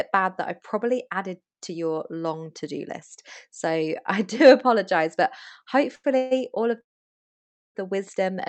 bad that i probably added to your long to do list. So I do apologize, but hopefully, all of the wisdom